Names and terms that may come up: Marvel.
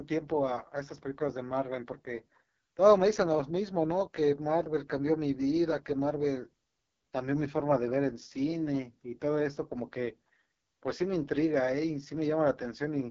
tiempo a, a estas películas de Marvel? Porque todos me dicen lo mismo, ¿no? Que Marvel cambió mi vida, que Marvel cambió mi forma de ver el cine y todo esto, como que Pues sí me intriga, ¿eh? Y sí me llama la atención y